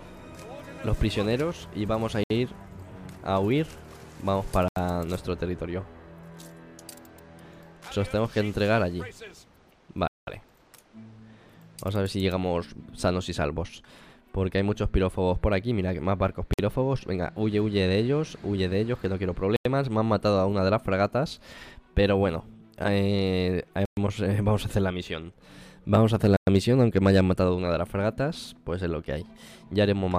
los prisioneros y vamos a ir a huir vamos para nuestro territorio. los tenemos que entregar allí. Vale. Vamos a ver si llegamos sanos y salvos. Porque hay muchos pirófobos por aquí. Mira, más barcos pirófobos Venga, huye, huye de ellos. Huye de ellos, que no quiero problemas. Me han matado a una de las fragatas. Pero bueno, eh, eh, vamos a hacer la misión. Vamos a hacer la misión, aunque me hayan matado a una de las fragatas. Pues es lo que hay. Ya haremos más